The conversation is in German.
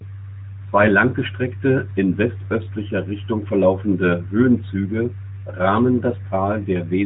Zwei langgestreckte, in westöstlicher Richtung verlaufende Höhenzüge rahmen das Tal der